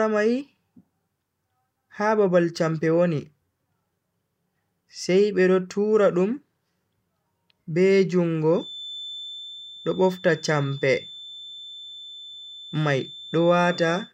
mai ha babal champe woni, sai bedo tura dum be jungo do bofta champe mai do wata